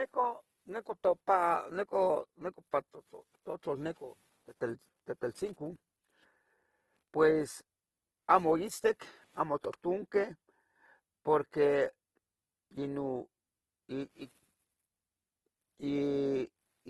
nicu, nicu to pa nicu to, totlal Tetel Tetelcingo amo itztic amo tutunqueh porque ino iiiiiclima